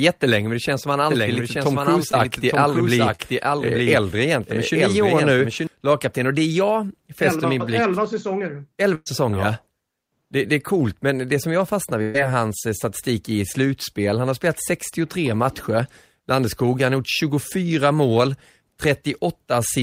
jättelänge men det känns som han alltid är lite Tom Cruise-aktig, aldrig blir eh, äldre egentligen. Men 29 år nu, lagkapten och det är jag fäster elva, min blick... 11 säsonger. 11 säsonger, ja. Det, det, är coolt, men det som jag fastnar vid det är hans statistik i slutspel. Han har spelat 63 matcher, Landeskog, han har gjort 24 mål, 38